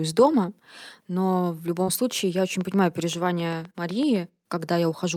из дома, но в любом случае я очень понимаю переживания Марии, когда я ухожу